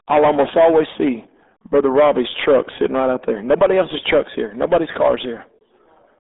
I'll almost always see Brother Robbie's truck sitting right out there. Nobody else's truck's here, nobody's car's here.